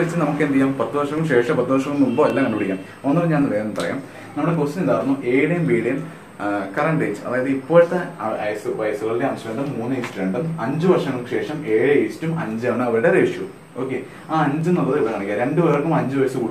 വെച്ച് നമുക്ക് എന്ത് ചെയ്യാം പത്ത് വർഷം ശേഷം പത്ത് വർഷം മുമ്പോ എല്ലാം കണ്ടുപിടിക്കാം ഒന്നും ഞാൻ വേഗം പറയാം നമ്മുടെ ക്വസ്റ്റ്യൻ ഇതായിരുന്നു എയുടെയും ബിയുടെയും കറണ്ട് ഏജ് അതായത് ഇപ്പോഴത്തെ വയസ്സ് വയസ്സുകളുടെ അംശബന്ധം മൂന്ന് ഏജ് രണ്ടും അഞ്ചു വർഷങ്ങൾക്ക് ശേഷം ഏഴ് ഏജ്റ്റും അഞ്ചാണ് അവരുടെ റേഷ്യോ ഓക്കെ ആ അഞ്ച് എന്നുള്ളത് ഇവിടെ കാണിക്കുക രണ്ടു പേർക്കും അഞ്ചു വയസ്സ്